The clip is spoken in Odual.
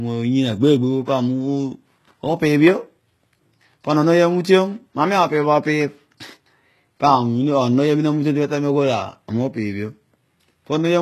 ami upiibh io ronon ooy amutiom mami opiibh opiibh, onon ooy